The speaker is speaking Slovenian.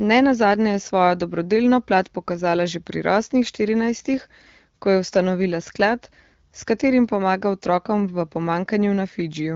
Ne nazadnje je svojo dobrodelno plat pokazala že pri rosnih štirinajstih, ko je ustanovila sklad, s katerim pomaga otrokom v pomanjkanju na Fidžiju.